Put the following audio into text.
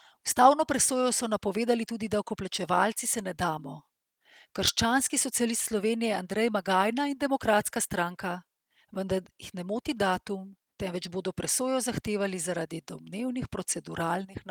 Ustavno presojo so napovedali tudi Davkoplačevalci se ne damo, krščanski socialist Slovenije Andrej Magajna in Demokratska stranka, vendar jih ne moti datum, temveč bodo presojo zahtevali zaradi domnevnih proceduralnih